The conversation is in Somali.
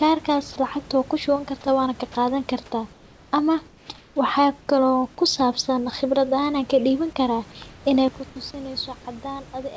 karkaas lacagta wa kushuban karta waba kaa qadani karta ama waxakalo kusabsan qibrad ahan an kadhiban karaa inay kutusineyso caadan ahan adiga